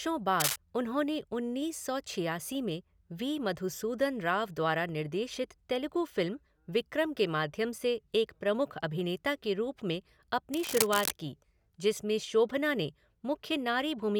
वर्षों बाद उन्होंने उन्नीस सौ छियासी में वी मधुसूदन राव द्वारा निर्देशित तेलुगु फ़िल्म विक्रम के माध्यम से एक प्रमुख अभिनेता के रूप में अपनी शुरुआत की, जिसमें शोभना ने मुख्य नारी